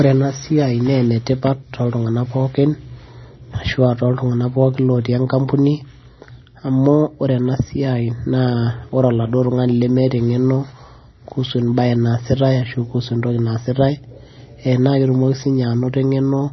ore ena siiai naa enetipat, ashu aa enetipat tooltunganak pookin lotii enkampuni, amu ore ena siai, naa ore oladuoo tungani lemeeta engeno kuusu ebae naasitae ashu kuusu entoki naasitae, naa ketumoki sii ninye anoto engeno,